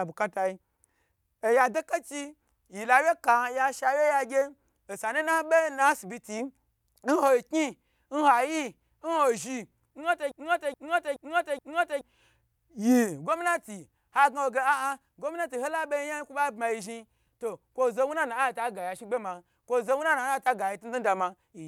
ba kafayi oya dekechi yila wye ka ya shawye ya gye asamu na be na asibitiyi nho kni nhayi nho zhi nhoto yi gomnati ha gna wo ge aa gomnati hola be yi yan yi kwo ba bmayi zhn to kwo za wunana ata gayi shigbe ma, kwo zo wunana ata ga yi atnutan da ma ye